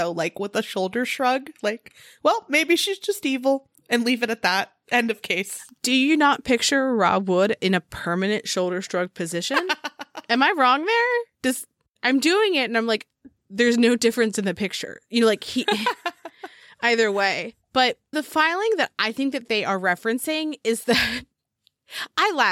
like with a shoulder shrug, like, well, maybe she's just evil and leave it at that. End of case. Do you not picture Rob Wood in a permanent shoulder shrug position? Am I wrong there? Does I'm doing it and I'm like, there's no difference in the picture. You know, like he, either way. But the filing that I think that they are referencing is that I laugh